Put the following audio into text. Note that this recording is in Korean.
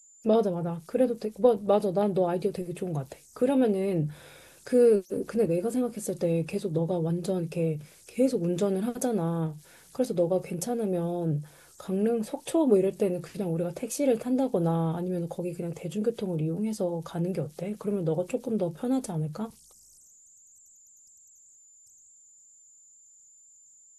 맞아, 맞아. 그래도 되게, 뭐, 맞아. 난 너 아이디어 되게 좋은 것 같아. 그러면은, 그, 근데 내가 생각했을 때 계속 너가 완전 이렇게 계속 운전을 하잖아. 그래서 너가 괜찮으면 강릉 속초 뭐 이럴 때는 그냥 우리가 택시를 탄다거나 아니면 거기 그냥 대중교통을 이용해서 가는 게 어때? 그러면 너가 조금 더 편하지 않을까?